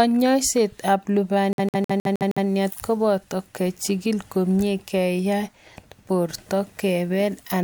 kanyaishet ab lubaniat kopata kechigil komie, keyat porto, kepeel